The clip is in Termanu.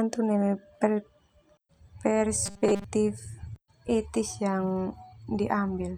neme per-perspektif etis yang diambil.